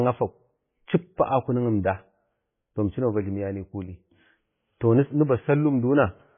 gafau chippa akunik əmda atiyau afabe va jlimayane kuli niba sailunduna to